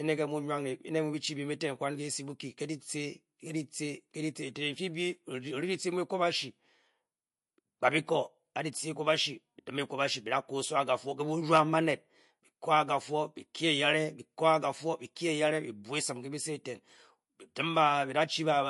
Ne nka emu wnage ne ne ka bu chi nbe be teh kun ka si ke le teh ke le tehi pka beku ba ra kun osowor akafu le bo dung ba bend kangi